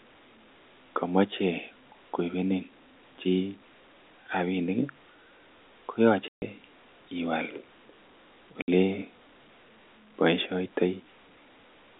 kamache koibenin chii rapinik ii koyachei iwaal ole boisiotoi